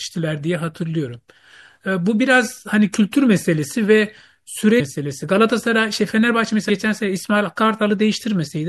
yetiştiler diye hatırlıyorum. E, Bu biraz hani kültür meselesi ve süreç meselesi. Galatasaray, şey Fenerbahçe mesela geçen sene İsmail Kartal'ı değiştirmeseydi